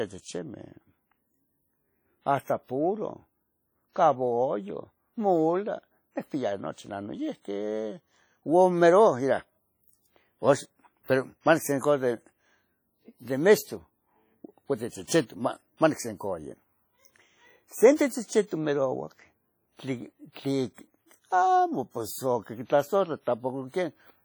chichimeh, hasta puroh, cabolluh, mula. necpiaya noche ne noyihqui Uan meruh ira ox pero. de, de miston uan de chichitu ma manicsencoya. Sinti chichito merouac tli, tlic amo pos oquitlasohtlac. tampoco quien,